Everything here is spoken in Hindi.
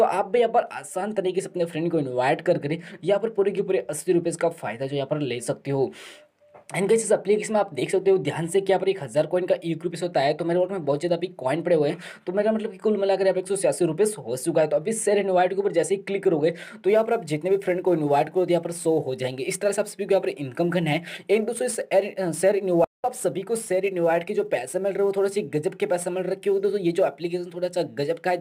तो आप भी यहाँ पर आसान तरीके से अपने फ्रेंड को इन्वाइट कर करें यहाँ पर पूरे के पूरे अस्सी रुपये का फ़ायदा जो यहाँ पर ले सकते हो एंड गई इस एप्लीकेशन में आप देख सकते हो ध्यान से कि यहाँ पर एक हज़ार कॉइन का एक रुपीस होता है तो मेरे वोट में बहुत ज़्यादा अभी कॉइन पड़े हुए हैं तो मेरा मतलब कि कुल मिलाकर यहाँ पर एक सौ छियासी रुपीस हो चुका है तो अभी सेल इनवाइट के ऊपर जैसे ही क्लिक करोगे तो यहाँ पर आप जितने भी फ्रेंड को इन्वाइट करो तो यहाँ पर शो हो जाएंगे इस तरह से आप सभी को यहाँ पर इनकम करना है एक दूसरे सेल इन्वाइट आप सभी को सैर इन के जो पैसे मिल रहे हो वो थोड़े से गजब के पैसे मिल रहे हैं क्योंकि दोस्तों ये जो एप्लीकेशन थोड़ा सा गजब का है